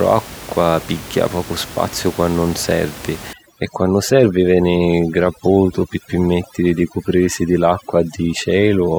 paracqua pigghia pocu spaziu quannu nun servi, o quannu servi veni graputu pi pirmèttiri di cuprìrisi di l'acqua di celu o